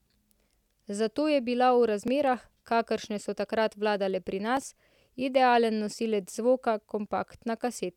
Zato je bila v razmerah, kakršne so takrat vladale pri nas, idealen nosilec zvoka kompaktna kaseta.